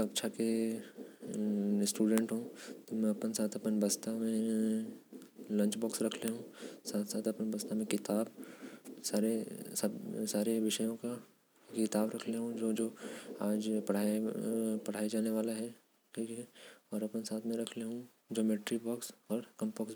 विद्यार्थी हो तो में अपन बस्ता में खाये। बर टिफ़िन सब बिषय के किताब कॉपी रखूं। ओकर साथ दो ठो कॉम्प्स